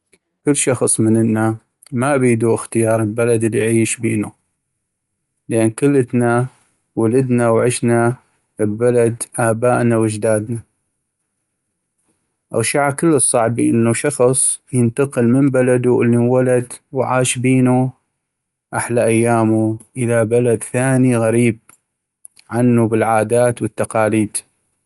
كل شخص مننا ما بيدو اختيار البلد اليعيش بينو ، لأن كلتنا ولدنا وعشنا ابلد ابائنا وأجدادنا ، اغشعا كلش صعبي انو شخص ينتقل من بلدو اللي انولد وعاش بينو أحلى ايامو إلى بلد ثاني غريب عنو بالعادات والتقاليد.